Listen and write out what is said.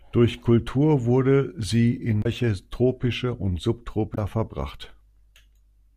Durch Kultur wurde sie in zahlreiche tropische und subtropische Länder verbracht.